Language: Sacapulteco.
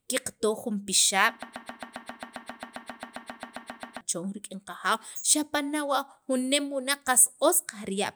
qaqto jun qapixaab' qachon rik'in qajaaw xapa' nawa' jun re'ej wunaq qas otz qajriya'